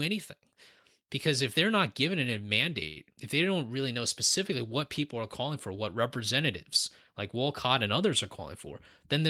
anything. Because if they're not given a mandate, if they don't really know specifically what people are calling for, what representatives like Wolcott and others are calling for, then